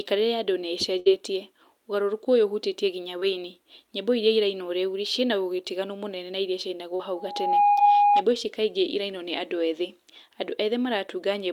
mĩikarĩre ya andũ nĩĩcenjetie, ũgarũrũku ũyũ ũhutĩtie nginya wĩini. Nyimbo irĩa irainwo rĩu ciĩna ũtiganu mũnene na irĩa cia inagwo na hau gatene, nyimbo ici kaingĩ cirainwo nĩ andũ ethĩ, maũndũ ethĩ maratunga nyĩmbo